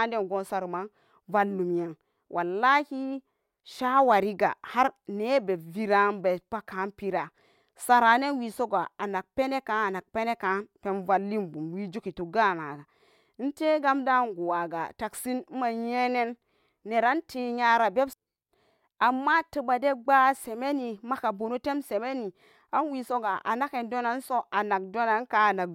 gamdan gan saruman vallummi wallahi shawariga nebe vera bepagapera sara nen wesoga anak penan ka pen vallin buni we zugitok gana ga integamdan we go waga tac shin amma nyenen reran nyara bebso soran amma lebarequa shiemieni maga anak dunanka canak